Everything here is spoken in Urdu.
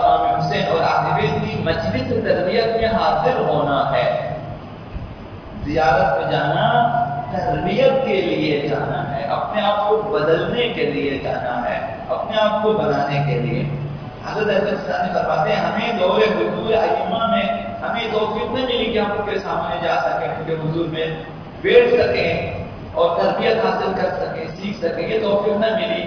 امام حسین اور آہب کی مجلس تربیت میں حاضر ہونا ہے زیارت میں جانا تربیت کے لیے جانا ہے اپنے آپ کو بدلنے کے لیے جانا ہے اپنے آپ کو بنانے کے لیے حضرت نے فرماتے ہیں ہمیں دور حضور ائمہ میں ہمیں توفیق نہیں ملی کہ ہم ان ان کے کے سامنے جا سکیں حضور میں بیٹھ سکیں اور تربیت حاصل کر سکیں سیکھ سکیں یہ توفیق نہ ملی